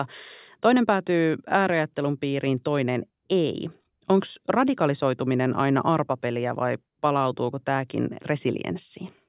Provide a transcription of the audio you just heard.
Toinen päätyy ääriajattelun piiriin, toinen ei. Onko radikalisoituminen aina arpapeliä vai palautuuko tämäkin resilienssiin?